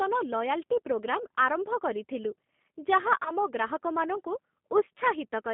loyalty programme ଆରମ୍ଭ କରିଥିଲୁ, ଯାହା ଆମ ଗ୍ରାହକମାନଙ୍କୁ ଉତ୍ସାହିତ